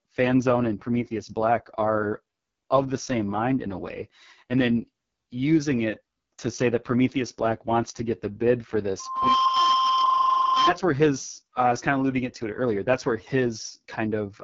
Fanzone and Prometheus Black are of the same mind in a way. And then using it to say that Prometheus Black wants to get the bid for this police contract. And that's where his, uh, I was kind of alluding it to it earlier, that's where his kind of